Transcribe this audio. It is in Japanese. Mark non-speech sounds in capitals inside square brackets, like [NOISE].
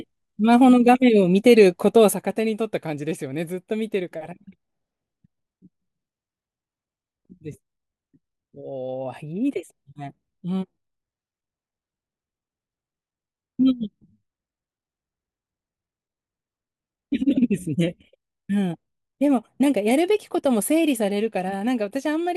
スマホの画面を見てることを逆手に取った感じですよね。ずっと見てるから。です。おー、いいですね。うん。うん [LAUGHS] いいですね。うん。でも、なんかやるべきことも整理されるから、なんか私あんま